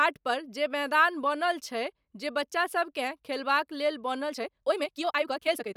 पर जे मैदान बनल छै जे बच्चासबकेँ खेलबाक लेल बनल छै, ओहिमे कियो आबि कऽ खेलि सकैत